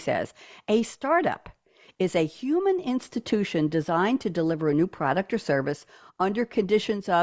says A startup is a human institution designed to deliver a new product or service under conditions of